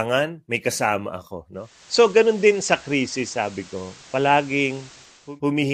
Kailangan may kasama ako, no? So ganun din sa crisis, sabi ko. Palaging humihingi